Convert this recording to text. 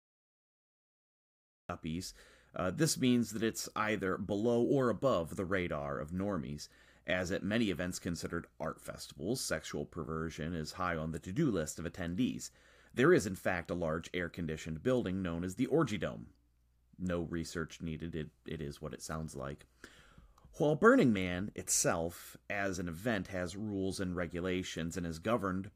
yuppies, uh, this means that it's either below or above the radar of normies, as at many events considered art festivals, sexual perversion is high on the to do list of attendees. There is, in fact, a large air conditioned building known as the Orgy Dome. No research needed, it, it is what it sounds like. While Burning Man itself, as an event, has rules and regulations and is governed